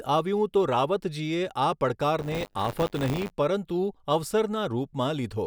આવ્યું તો રાવતજીએ આ પડકારને આફત નહીં, પરંતુ અવસરના રૂપમાં લીધો.